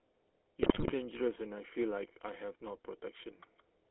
it's too dangerous and I feel like I have no protection